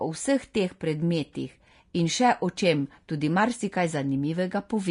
o vseh teh predmetih in še o čem tudi marsikaj zanimivega